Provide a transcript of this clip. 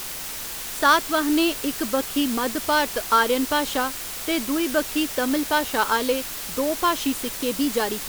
सातवाहनें इक बक्खी मद्ध भारत आर्यन भाशा ते दूई बक्खी तमिल भाशा आह्‌‌‌ले दोभाशी सिक्के बी जारी